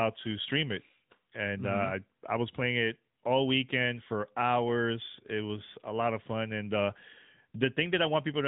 allowed to stream it. And uh, mm-hmm. uh, I, I was playing it all weekend for hours. It was a lot of fun, and uh, the thing that I want people to